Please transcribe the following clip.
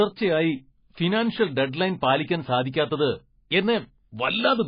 തുടർച്ചയായി financial deadline പാലിക്കാൻ സാധിക്കാത്തത് എന്നെ വല്ലാതെ